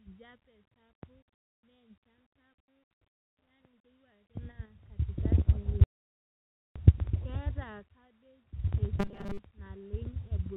keeta cabbage esiai naleng ebulu